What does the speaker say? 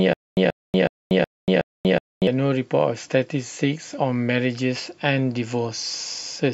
annual report on statistics on marriages and divorces